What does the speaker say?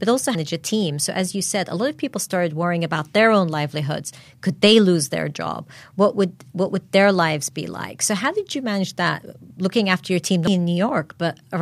but also manage a team. So as you said, a lot of people started worrying about their own livelihoods. Could they lose their job? What would what would their lives be like? So how did you manage that looking after your team not in New York but